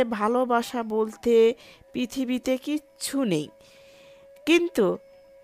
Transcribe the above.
ভালোবাসা বলতে পৃথিবীতে কিচ্ছু নেই কিন্তু